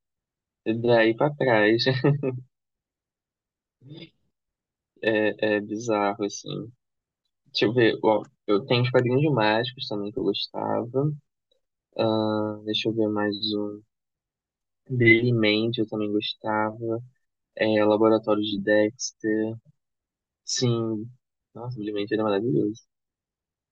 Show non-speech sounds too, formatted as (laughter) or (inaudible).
E daí pra trás (laughs) é, é bizarro, assim. Deixa eu ver, ó, eu tenho os quadrinhos mágicos também que eu gostava. Ah, deixa eu ver mais um. Daily Mandy eu também gostava. É, Laboratório de Dexter. Sim. Nossa, Brilhante era maravilhoso.